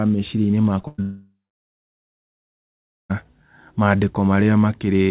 meciria-inĩ makwa mandĩko marĩa makĩrĩ